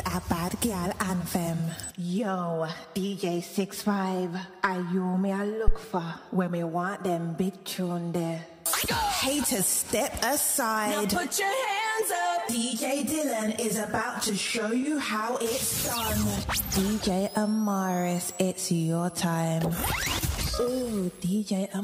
a bad girl anthem. Yo, DJ65, I you me I look for when we want them big tune there. Haters, step aside. Now put your hands up. DJ Dylan is about to show you how it's done. DJ Amaris, it's your time. Ooh, DJ